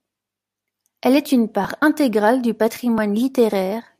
Elle est une part intégrale du patrimoine littéraire,